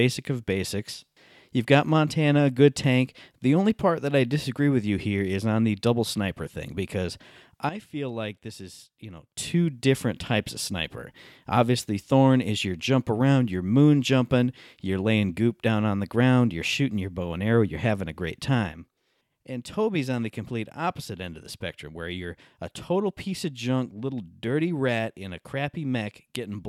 basic of basics. You've got Montana, good tank. The only part that I disagree with you here is on the double sniper thing because I feel like this is, you know, two different types of sniper. Obviously, Thorn is your jump around, your moon jumping, you're laying goop down on the ground, you're shooting your bow and arrow, you're having a great time. And Toby's on the complete opposite end of the spectrum, where you're a total piece of junk, little dirty rat in a crappy mech getting